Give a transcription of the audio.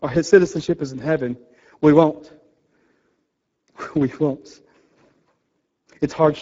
Our citizenship is in heaven. We won't. We won't. It's hardship,